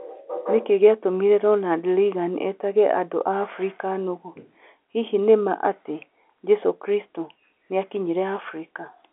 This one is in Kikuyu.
Nĩkĩ gĩatũmire Ronald Reagan etage andũ a Abirika 'nũgũ' Hihi nĩ ma atĩ 'Jesu Kristo' nĩ akinyire Afrika